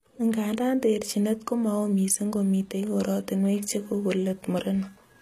Nganda terjinet ko maoo missing komitei korotinwek che kikolet murenik